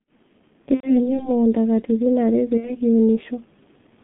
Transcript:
emukunta katitin are pee kiunisho